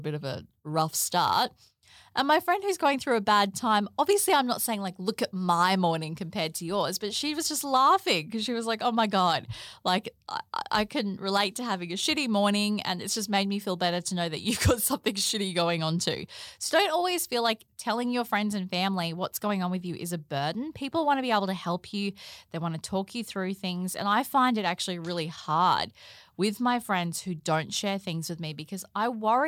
bit of a rough start. And my friend who's going through a bad time, obviously, I'm not saying like, look at my morning compared to yours, but she was just laughing because she was like, oh my God, like I-, I can relate to having a shitty morning. And it's just made me feel better to know that you've got something shitty going on too. So don't always feel like telling your friends and family what's going on with you is a burden. People want to be able to help you, they want to talk you through things. And I find it actually really hard with my friends who don't share things with me because I worry